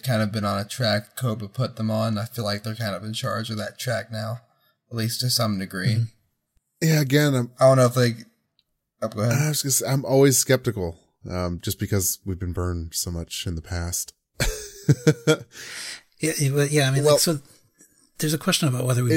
kind of been on a track Koba put them on. I feel like they're kind of in charge of that track now, at least to some degree. Mm-hmm yeah, again, I'm, I do oh, not know if like. Oh, go ahead. I was just, I'm always skeptical, um, just because we've been burned so much in the past. yeah, yeah. I mean, well, like, so there's a question about whether we it,